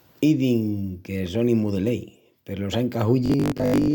Izin que sonin mu de lei peru los ain qu’ahuyin paí